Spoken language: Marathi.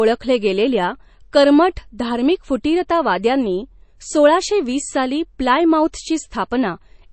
ओळखले गेलेल्या कर्मठ धार्मिक फुटीरतावाद्यांनी, सोळाशे वीस साली प्लायमाऊथची स्थापना